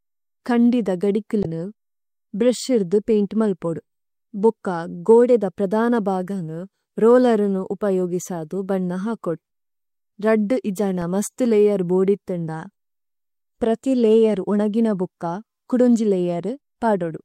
കന്ദിദ ഗദികുലുനു, ബ്രേശിര്ദു പൈന്ത് മല്പോദു। ഭുക്ക ഗോദേദ പ്രദന ബഗനു, രോലരുനു ഉപയോഗിസാദു ബന്ന ഹകോദു। രദ്ദു ഇജന്ദ മസ്തു ലയരു ബോദി ഥന്ദ, പ്രഥി ലയരു ഓനഗിന ബുക്ക കുദോന്ജി ലയരു പദോദു।